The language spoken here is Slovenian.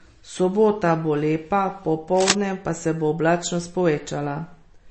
Sobota bo lepa, popoldne pa se bo oblačnost povečala.